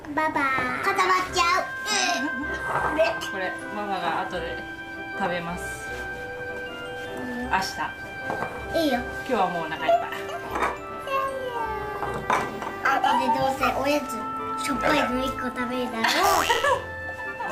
パパ固まっちゃう これママが後で食べます明日いいよ今日はもうお腹いっぱいあとでどうせおやつしょっぱいの一個食べるだろう